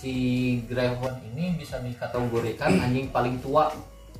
si Greyhound ini bisa dikategorikan anjing paling tua